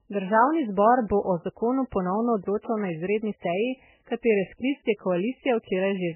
Državni zbor bo o zakonu ponovno odločal na izredni seji, katere sklic je koalicija včeraj že